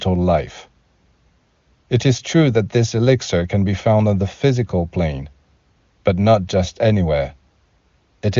life. It is true that this elixir can be found on the physical plane, but not just anywhere. It